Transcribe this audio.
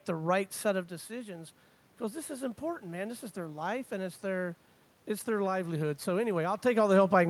the right set of decisions because this is important, man. This is their life and it's their it's their livelihood. So anyway, I'll take all the help I can